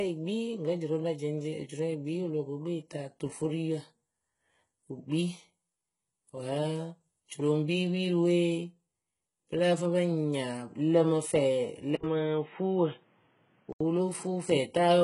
yɨ kpii ŋkǝ juroŋrǝ jeŋceŋceŋ ocuroŋyǝ yɨ kpii wɨ loh ko kpeeta tufuriwǝ. wɨ kpii wǝ́ juroŋpiipiirǝ we pɨ lǝ́ǝ fɨ pɨ ŋ nyaa lǝmɨ fɛɛ lǝmɨ fuuwǝ wɨ wɨ lóo fuu fɛɛtawe